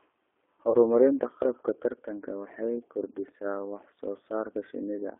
Horumarinta qalabka taranta waxay kordhisaa wax soo saarka shinnida.